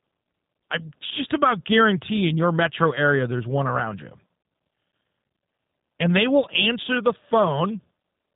I'm just about guarantee in your metro area there's one around you. And they will answer the phone